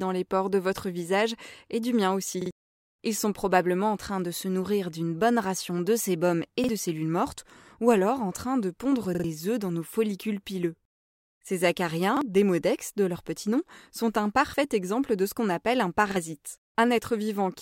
dans les pores de votre visage et du mien aussi. Ils sont probablement en train de se nourrir d'une bonne ration de sébum et de cellules mortes, ou alors en train de pondre des œufs dans nos follicules pileux. Ces acariens, démodex de leur petit nom, sont un parfait exemple de ce qu'on appelle un parasite, un être vivant qui